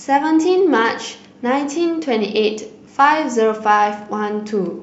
seventeen March nineteen twenty eight five zero five one two